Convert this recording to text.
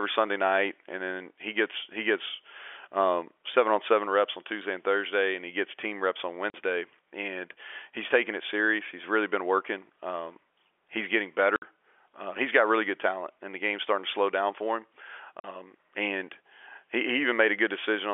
every Sunday night, and then he gets he gets um, seven on seven reps on Tuesday and Thursday, and he gets team reps on Wednesday and he's taking it serious. He's really been working. Um, he's getting better. Uh, he's got really good talent, and the game's starting to slow down for him. Um, and he, he, even made a good decision on